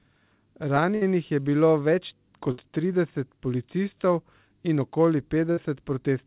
Ranjenih je bilo več kot trideset policistov in okoli petdeset